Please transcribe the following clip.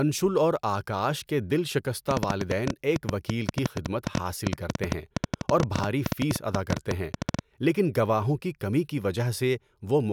انشول اور آکاش کے دل شکستہ والدین ایک وکیل کی خدمات حاصل کرتے ہیں اور بھاری فیس ادا کرتے ہیں لیکن گواہوں کی کمی کی وجہ سے وہ